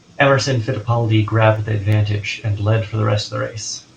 Emerson Fittipaldi grabbed the advantage, and led for the rest of the race.